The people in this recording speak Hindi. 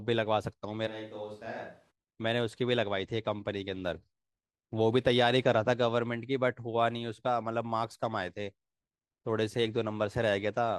भी लगवा सकता हूँ मेरा एक दोस्त है मैंने उसकी भी लगवाई थी कंपनी के अंदर वो भी तैयारी कर रहा था गवर्नमेंट की बट हुआ नहीं उसका मतलब मार्क्स कम आए थे थोड़े से एक दो नंबर से रह गया था